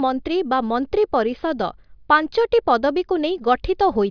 ମନ୍ତ୍ରୀ ବା ମନ୍ତ୍ରୀ ପରିଷଦ ପାଞ୍ଚଟି ପଦବୀକୁ ନେଇ ଗଠିତ